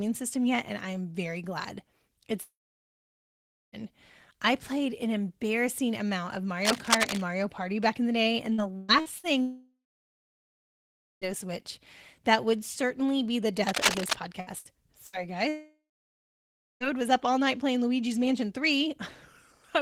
system yet, and I am very glad. It's I played an embarrassing amount of Mario Kart and Mario Party back in the day, and the last thing Switch. That would certainly be the death of this podcast sorry guys, episode, was up all night playing Luigi's Mansion 3, I